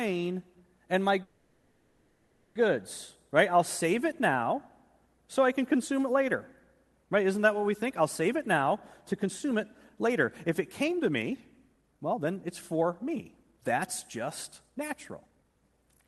grain and my goods, right? I'll save it now so I can consume it later, right? Isn't that what we think? I'll save it now to consume it later. If it came to me, well, then it's for me. That's just natural.